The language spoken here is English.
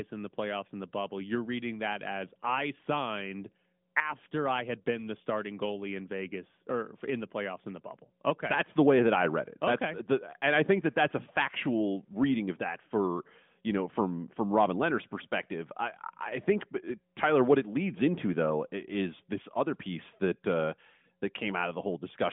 in the playoffs in the bubble. You're reading that as I signed after I had been the starting goalie in Vegas or in the playoffs in the bubble. Okay. That's the way that I read it. That's okay. The, and I think that that's a factual reading of that for you know from from Robin Lehner's perspective. I I think uh, Tyler what it leads into though is this other piece that uh, that came out of the whole discussion